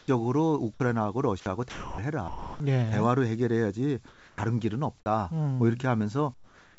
즉각적으로 우크라이나하고 러시아하고 대화를 해라. 예. 대화로 해결해야지 다른 길은 없다. 음. 뭐 이렇게 하면서